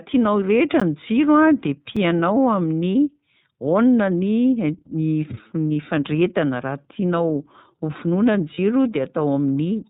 tianao hirehitra ny jiro a de pihanao amin'ny on ny in- ny f- ny fandrehetana, raha tianao ho vonoina ny jiro de atao amin'ny